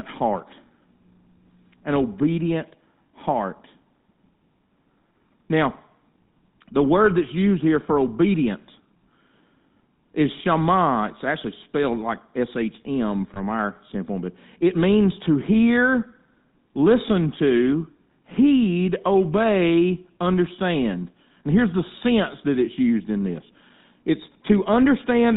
heart. An obedient heart. Now, the word that's used here for obedient is shama. It's actually spelled like SHM from our standpoint, but it means to hear, listen to, heed, obey, understand. And here's the sense that it's used in this it's to understand